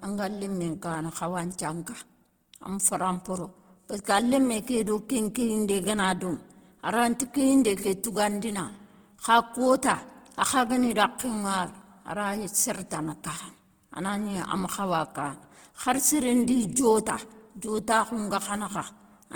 an gan lémé nkane khawanthian ka. A me faramporo, paske an lémé ké do ké nkéyindé ga na dome, a rante kéyindé ké tougandine anŋe, kha kota a kha ga ni raké ŋare a raye sére tane kane, a gni a me xawe a kane. hare séré ndi diota, diotakhou nga kha nakha,